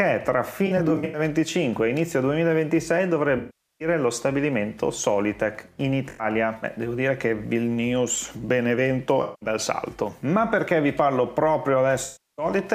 tra fine 2025 e inizio 2026 dovrebbe lo stabilimento Solitec in Italia. Beh, devo dire che Vilnius Benevento bel salto. Ma perché vi parlo proprio adesso Solitec?